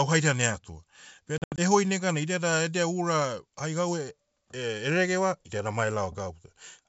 haida na eato. Bena dehoi neganai idia da edia ura, hai gau eh- eh- eregeva, idia da ma elaova gabuta.